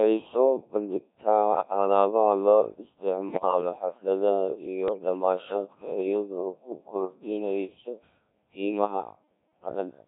soo bandhigtaa alaabada loo isticmaalo xafladaha iyo damaashaadka, iyadoo ku kordhinaysa qiimaha dhaqanka.